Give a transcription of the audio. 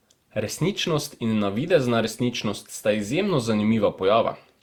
Resničnost in navidezna resničnost sta izjemno zanimiva pojava.